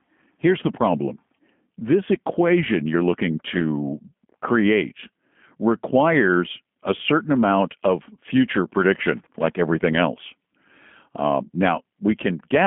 Here's the problem this equation you're looking to create requires a certain amount of future prediction, like everything else. Um, now, we can